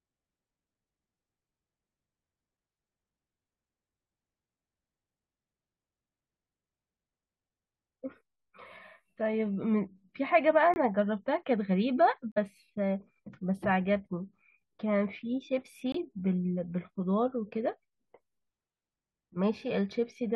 طيب من... في حاجه بقى انا جربتها كانت غريبه بس بس عجبني كان في شيبسي بال... بالخضار وكده ماشي الشيبسي